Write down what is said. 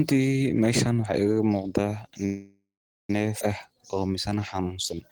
Runtii meeshan waxaa iiga muuqda neef ah oo xanuunsan